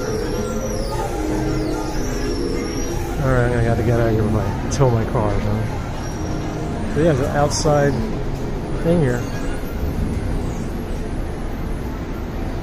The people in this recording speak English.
Alright, I gotta get out of here with my tow my car. Huh? They have an outside thing here.